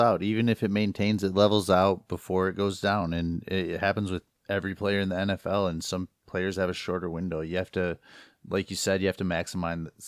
out. Even if it maintains, it levels out before it goes down. And it happens with every player in the NFL. And some players have a shorter window. You have to, like you said, you have to maximize